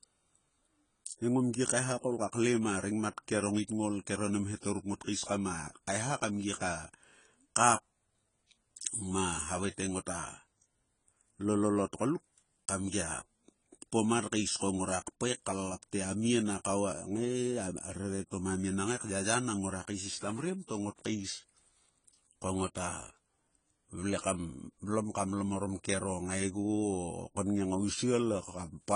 E ngom gi kaeha kaol kaklem arengmat kero ngaitngaol keroni mhetor ruk ngot kais kama kaeha kam gi ka kap, ngma havae te ngota lolol otgoluk kam gia kpom mar kais ko ngora kpae kallap te amie nak kao kngae a rere to ma a mie na ngae yaya nang ngora kaisis tamriem, to ngot kais. Ko ngota vle kam mlom ka mlom orom kero ngaego, o konnge ngo usuol, ekokpal